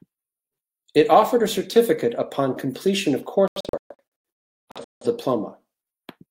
It offered a certificate upon completion of coursework, not a full diploma.